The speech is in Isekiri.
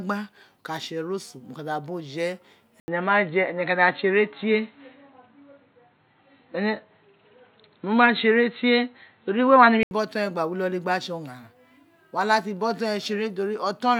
igbagna o ka tse eroon mo tra da wo je ene ma je ene ma je ene tada twenw tei nene tsere tie keri wei wa nemi be oton re gba wi iloli gba wino tse oghan ra wa lati bo tore tse oghanaran wa lati bo tuo wa lati botso re tsere teri oton